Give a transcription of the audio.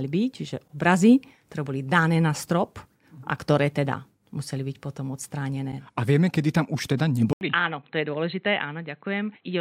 malby, čiže obrazy, ktoré boli dané na strop a ktoré teda museli byť potom odstránené. A vieme, kedy tam už teda neboli? Áno, to je dôležité, áno, ďakujem. Ide